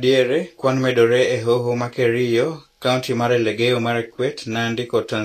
madiere, kwan medore e hoho ma Kerio, kaunti mar Elgeyo Marakwet, Nandi kod Trans